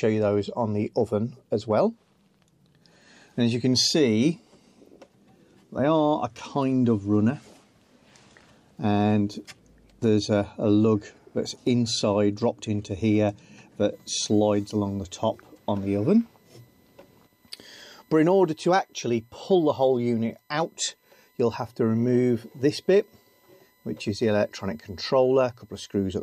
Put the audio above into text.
you those on the oven as well. And as you can see, they are a kind of runner. And there's a, a lug that's inside dropped into here that slides along the top on the oven. But in order to actually pull the whole unit out, you'll have to remove this bit, which is the electronic controller, a couple of screws at